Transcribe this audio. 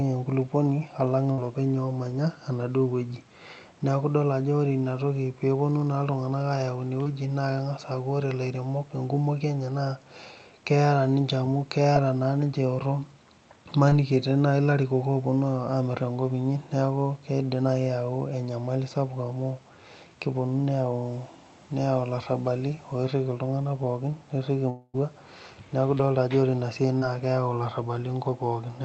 enkulukuoni omanya emaduo wueji neaku idol ajo ore laremok emanya ine keera ninche imaniki etiu larikok oponu amir enkop inyi neaku imanini eponu ayau enyamali sapuk amu keponu meyau larabali pirili ltunganak pooki nikiriki emurua neaku